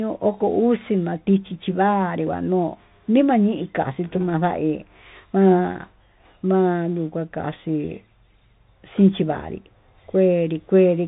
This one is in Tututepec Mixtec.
oko uxii machichi xhiva'a vanrii vanuu nimani kaxii kuu nava'a hí kuá nukekaxhí xhinchi vanrí kueri kueri